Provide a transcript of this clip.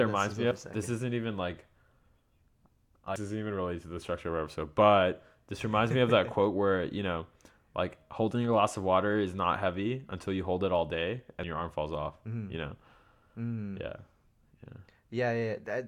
reminds me of this isn't even like, like isn't even related to the structure of our episode, but this reminds me of that quote where you know, like holding a glass of water is not heavy until you hold it all day and your arm falls off. Mm-hmm. You know. Mm. Yeah. Yeah. Yeah. Yeah. That,